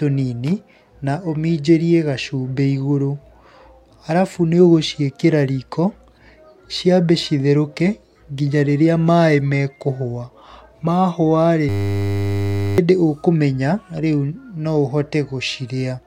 tũnini na ũminjĩrie gacumbĩ igũrũ. Arabu nĩ ũgũciĩkĩra riko ciambe citherũke nginya rĩrĩa maaĩ mekũhũa, mahũa rĩ hĩndĩ ũkũmenya rĩu no ũhote gũcirĩa.